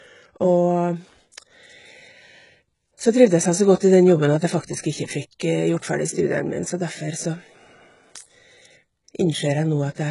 Og så trivdes jeg så godt i den jobben at jeg faktisk ikke fikk gjort ferdig studiene mine, så derfor så innser jeg nå at jeg